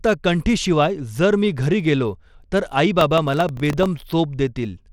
आता कंठीशिवाय जर मी घरी गेलो तर आईबाबा मला बेदम चोप देतील.